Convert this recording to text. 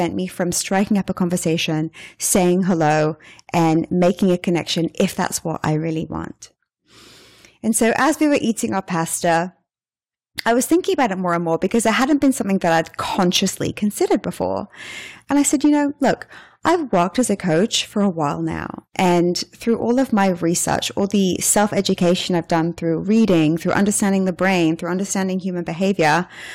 me from striking up a conversation, saying hello and making a connection if that's what I really want. And so as we were eating our pasta, I was thinking about it more and more because it hadn't been something that I'd consciously considered before. And I said, you know, look, I've worked as a coach for a while now. And through all of my research, all the self education I've done through reading, through understanding the brain, through understanding human behavior,